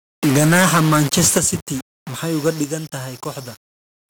Ganaaxa Manchester City: maxay uga dhigan tahay kooxda?